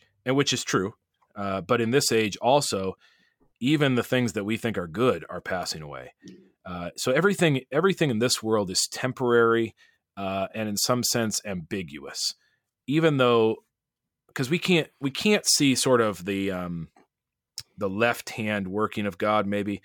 and which is true, uh, but in this age also, even the things that we think are good are passing away. Uh, so everything, everything in this world is temporary uh, and in some sense ambiguous, even though because we can't we can't see sort of the um, the left hand working of God maybe